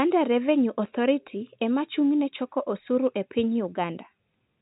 Uganda Revenue Authority ema ochung' ne choko osuru e piny Uganda.